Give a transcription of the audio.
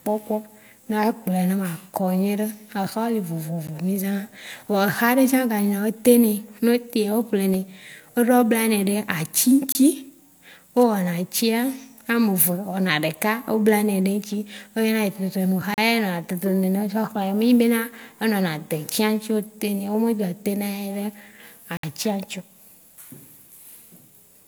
kpɔkpɔ nɛ a kplɔɛ ne ma kɔ nyuiɖe. Ehã wo li vovo mí zã na. Vɔa ehã ɖe ga lia o tenɛ. Ne o tea o ƒlɔnɛ o ɖɔ blanɛ ɖe atsi ŋtsi. O aɔna etsea, ame ve, wɔna ɖeka o blanɛ ɖe ŋtsi. O yɔnɛ tretrenu hã o e o nɔna tretre nene tsã vɔ me nyi bena enɔna detsia ŋtsio, o te nɛ o me dzɔ te nɛ ya ɖa atsia ŋtsio.